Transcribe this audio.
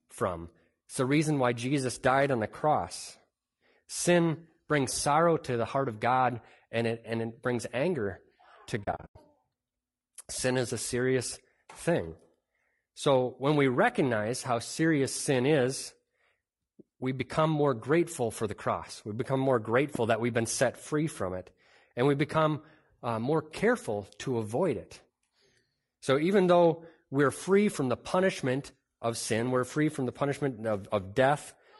from. It's the reason why Jesus died on the cross. Sin brings sorrow to the heart of God and it, and it brings anger to God. Sin is a serious thing. So when we recognize how serious sin is, we become more grateful for the cross. We become more grateful that we've been set free from it. And we become uh, more careful to avoid it. So even though we're free from the punishment of sin, we're free from the punishment of, of death,